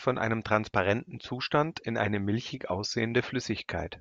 von einem transparenten Zustand in eine milchig aussehende Flüssigkeit.